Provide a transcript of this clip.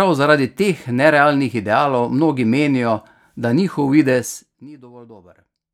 prav zaradi teh nerealnih idealov mnogi menijo, da njihov videz ni dovolj dober.